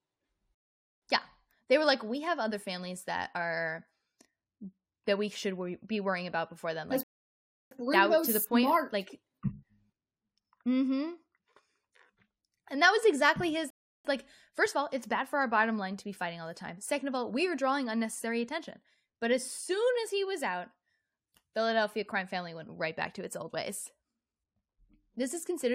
Yeah. They were like, we have other families that are that we should be worrying about before them. Like that, to the point smart. like Mm-hmm. And that was exactly his like first of all, it's bad for our bottom line to be fighting all the time. Second of all, we are drawing unnecessary attention. But as soon as he was out, Philadelphia crime family went right back to its old ways. This is considered